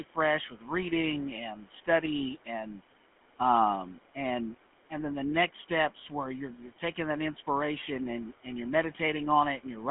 fresh with reading and study and um and and then the next steps where you're you're taking that inspiration and and you're meditating on it and you're